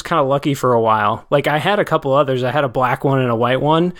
kind of lucky for a while. Like I had a couple others, I had a black one and a white one,